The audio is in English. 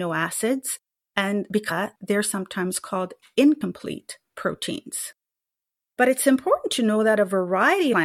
acids. And because that, they're sometimes called incomplete proteins. But it's important to know that a variety plant